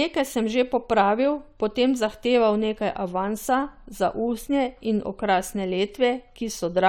Nekaj sem že popravil, potem zahteval nekaj avansa, za usnje in okrasne letve, ki so